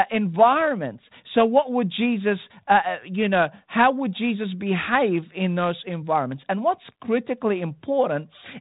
environments. So, what would Jesus, uh, uh you know, how would Jesus behave in those environments? And what's critically important